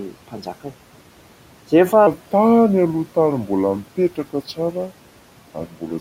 mpajakany, zay efa tany aloha tany mbola mipetraka tsara ary mbola